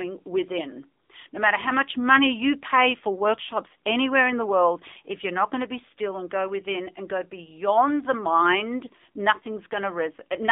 within. No matter how much money you pay for workshops anywhere in the world, if you're not going to be still and go within and go beyond the mind, nothing's going to res-